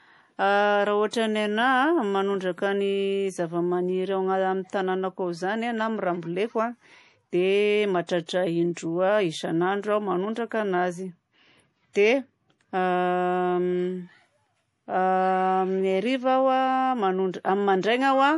Raha ôtran'ny anahy manondraka ny zavamaniry ao amin'ny tanagnako ao zany na amin'ny raha amboleko dia mahatratra indroa isan'andro aho manondraka anazy. Dia amin'ny hariva aho a, manondra- amin'ny mandraigna aho